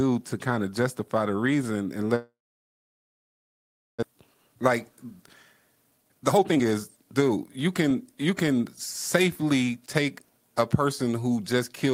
do to kind of justify the reason unless like, the whole thing is, dude, you can you can safely take a person who just killed